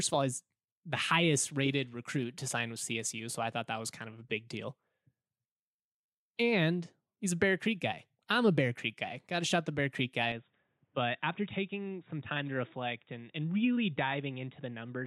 of all, he's the highest rated recruit to sign with CSU. So I thought that was kind of a big deal. And he's a Bear Creek guy. I'm a Bear Creek guy. Got to shout the Bear Creek guys. But after taking some time to reflect and, and really diving into the numbers